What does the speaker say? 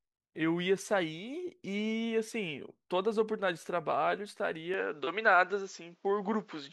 Eu ia sair e, assim, todas as oportunidades de trabalho estaria dominadas, assim, por grupos